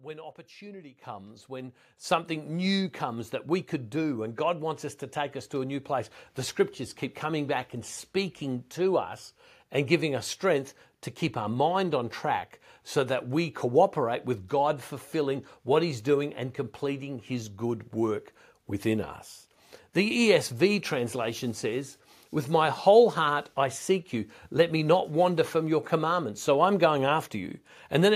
when opportunity comes, when something new comes that we could do, and God wants us to take us to a new place, the scriptures keep coming back and speaking to us and giving us strength to keep our mind on track so that we cooperate with God fulfilling what He's doing and completing His good work within us. The ESV translation says, with my whole heart I seek you. Let me not wander from your commandments. So I'm going after you. And then